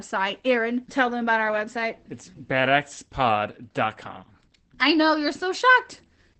website. Erin, tell them about our website. It's badaxpod.com. I know, you're so shocked.